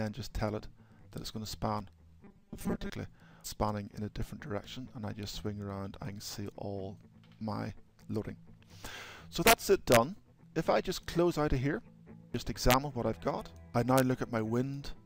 then just tell it that it's going to span vertically, spanning in a different direction and I just swing around I can see all my loading. So that's it done. If I just close out of here, just examine what I've got. I now look at my wind